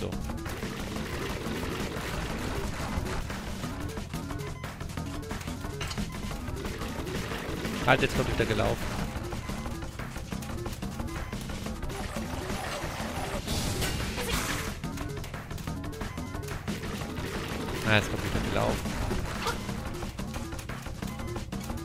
so. Halt, jetzt kommt wieder gelaufen. Ah, jetzt kommt wieder gelaufen.